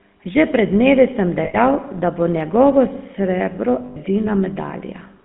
Že pred dnevi sem dejal, da bo njegovo srebro edina medalja.